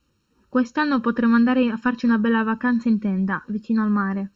Quest'anno potremmo andare a farci una bella vacanza in tenda, vicino al mare.